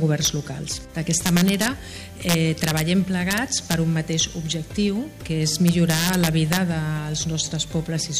governs locals. D'aquesta manera eh, treballem plegats per un mateix objectiu, que és millorar la vida dels nostres pobles i